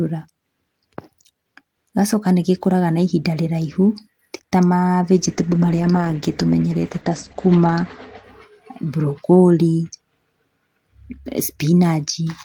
ĩgacoka nĩgĩkũraga na ihinda rĩraihu tita ma vegetable marĩa mangĩ tũmenyerete ta skuma, broccoli, spinach,